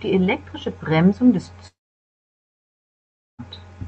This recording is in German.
die elektrische Bremsung des